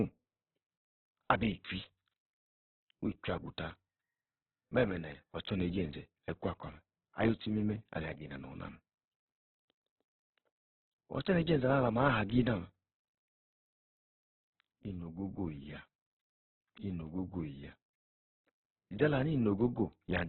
abi-chwui, wi chui agutah meh-meh neeeh or-tchorneije ezeh ikwa-kor-meh, ah-you-tchi immeh alia gi nah-nor-nah meh or-tchor neije enze anah-alamah hagi inameh ino-go-go yah!! ino-go-go yah izi-alah ni-ino-go-go, yan-ze